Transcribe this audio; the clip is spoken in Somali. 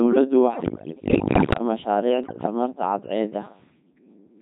Dawladdu waxay maalgelin kartaa mashaariicda tamarta cadceedda.